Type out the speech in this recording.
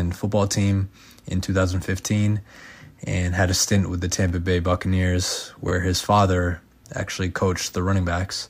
football team in 2015 and had a stint with the Tampa Bay Buccaneers where his father actually coached the running backs.